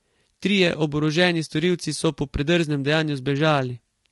Trije oboroženi storilci so po predrznem dejanju zbežali.